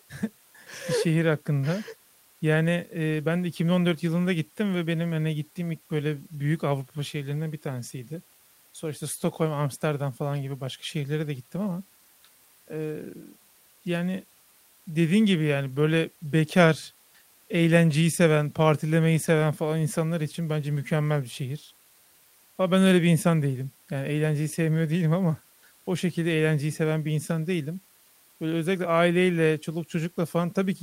şehir hakkında. Yani e, ben de 2014 yılında gittim ve benim hani gittiğim ilk böyle büyük Avrupa şehirlerinden bir tanesiydi. Sonra işte Stockholm, Amsterdam falan gibi başka şehirlere de gittim ama e, yani dediğin gibi yani böyle bekar, eğlenceyi seven, partilemeyi seven falan insanlar için bence mükemmel bir şehir. Ama ben öyle bir insan değilim. Yani eğlenceyi sevmiyor değilim ama o şekilde eğlenceyi seven bir insan değilim böyle özellikle aileyle, çoluk çocukla falan tabii ki